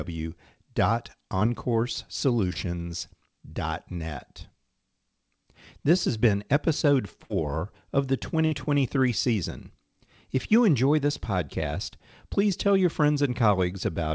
www.oncoursesolutions.net. This has been episode 4 of the 2023 season. If you enjoy this podcast, please tell your friends and colleagues about